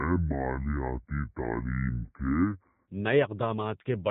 میں مالیاتی تعلیم کے نئے اقدامات کے